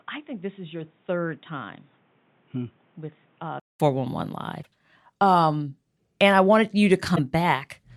I think this is your third time hmm. with uh, the 411 Live. Um, and I wanted you to come back